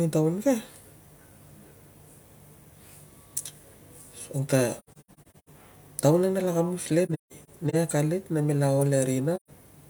ni taun ke, asuang ta, taun ang nala kamus le nei akalit, namela ol e rina